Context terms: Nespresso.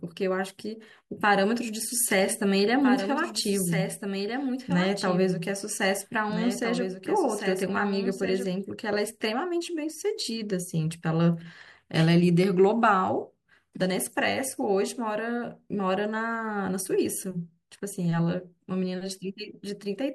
Porque eu acho que o parâmetro de sucesso também ele é muito relativo, né? Talvez o que é sucesso para um seja para o outro. Eu tenho uma amiga, por exemplo, que ela é extremamente bem-sucedida, assim, tipo, ela ela é líder global da Nespresso, hoje mora, mora na, na Suíça. Tipo assim, ela, é uma menina de 30, de